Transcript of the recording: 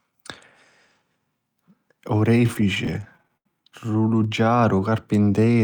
orefici, ruluggiaru, carpinteri,